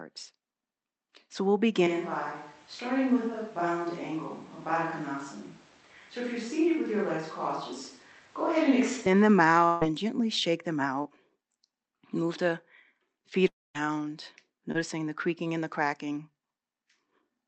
hearts. So we'll begin by starting with a bound angle or Baddha Konasana. So if you're seated with your legs crossed, just go ahead and extend them out and gently shake them out. Move the feet around, noticing the creaking and the cracking.